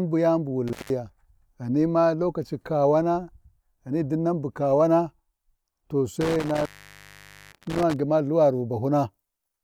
yani buwu layiya, ghanima lokaci kawana, ghani dinan bu kawana, so sai gyama Lhuwa rivu bahuna,